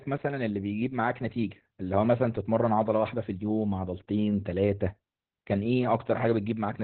مثلا اللي بيجيب معاك نتيجة اللي هو مثلا تتمرن عضلة واحدة في اليوم عضلتين ثلاثة كان ايه اكتر حاجة بتجيب معاك